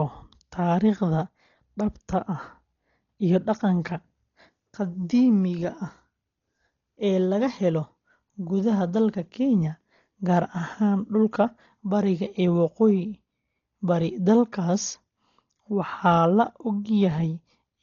taariikhda dhabta ah iyo dhaqanka qadiimiga ah ee laga helo gudaha dalka Kenya, gaar ahaan dhulka bariga iyo waqooyi-bari dalkaas, waxaa la og yahay